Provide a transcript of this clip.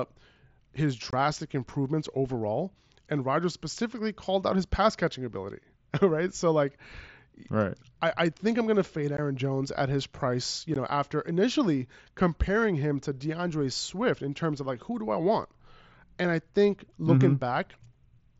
up his drastic improvements overall. And Rodgers specifically called out his pass catching ability, right? So, like, Right. I, I think I'm going to fade Aaron Jones at his price, you know, after initially comparing him to D'Andre Swift in terms of like, who do I want? And I think looking mm-hmm. back,